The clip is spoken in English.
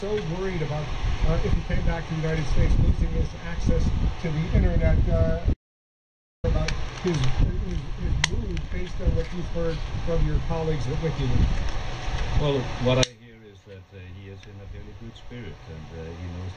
worried about uh, if he came back to the United States losing his access to the internet. Uh, about his, his, his mood based on what you've heard from your colleagues at WikiLeaks? Well, what I hear is that uh, he is in a very good spirit, and uh, he knows